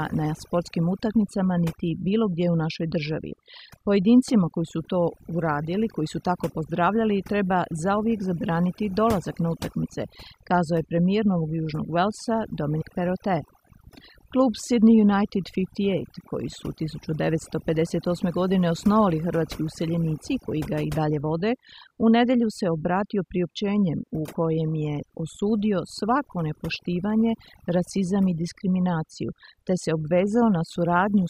na sportskim utakmicama niti bilo gdje u našoj državi. Pojedincima koji su to uradili, koji su tako pozdravljali, treba zauvijek zabraniti dolazak na utakmice, kazao je premijer Novog Južnog Velsa Dominik Perote. Klub Sydney United 58, koji su 1958. godine osnovali hrvatski useljenici koji ga i dalje vode, u nedelju se obratio priopćenjem u kojem je osudio svako nepoštivanje, rasizam i diskriminaciju, te se obvezao na suradnju